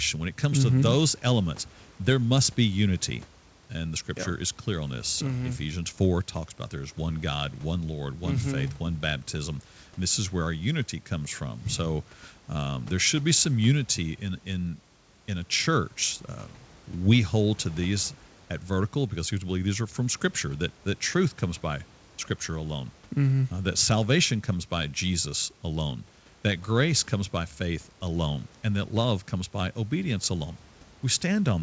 when it comes mm-hmm. to those elements, there must be unity. And the scripture yep. is clear on this. Mm-hmm. Ephesians 4 talks about there's one God, one Lord, one mm-hmm. faith, one baptism. And this is where our unity comes from. So um, there should be some unity in, in, in a church. Uh, we hold to these at vertical because we believe these are from scripture, that, that truth comes by scripture alone, mm-hmm. uh, that salvation comes by Jesus alone, that grace comes by faith alone, and that love comes by obedience alone we stand on